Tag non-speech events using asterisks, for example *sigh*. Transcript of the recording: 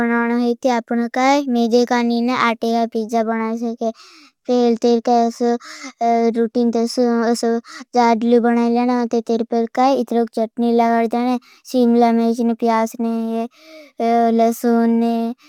बनावना है ती। आपनों काई मेधे कानी ने आटे का पीजा बनावना है। फेल तेर *hesitation* काई रूटिन तेर जाडलू बनावना है। तेर पर काई इतरोग चट्नी लगड़ देने। संगीथ